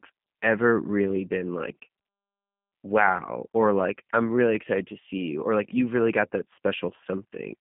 ever really been like, wow, or like, I'm really excited to see you, or like, you've really got that special something,